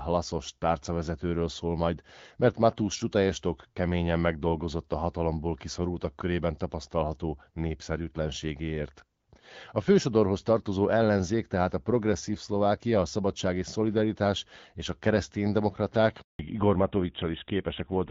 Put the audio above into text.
laszos tárcavezetőről szól majd, mert Matús Sutajestok keményen megdolgozott a hatalomból kiszorultak körében tapasztalható népszerűtlenségéért. A fősodorhoz tartozó ellenzék, tehát a progresszív Szlovákia, a Szabadság és Szolidaritás és a keresztény demokraták még Igor Matovicsal is képesek voltak